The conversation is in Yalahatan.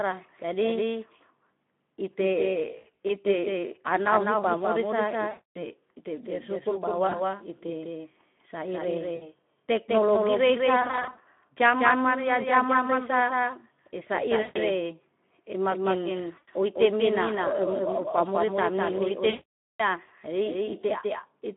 Jadi ite anauhi pamuri sa ite bersyukur bahwa ite saire teknologire sa zaman ya zaman resa isaire imakin uitemina upamuri tamni uitemina. Jadi ie a